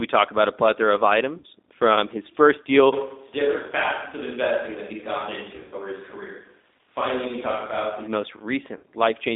We talk about a plethora of items from his first deal to different facets of investing that he's gotten into over his career. Finally, we talk about his most recent life